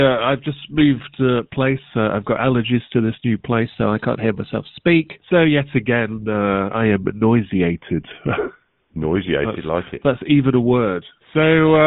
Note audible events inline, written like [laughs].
uh, I've just moved uh, place. Uh, I've got allergies to this new place, so I can't hear myself speak. So yet again, uh, I am noisiated. [laughs] Noisy, I did like it. That's even a word. So uh,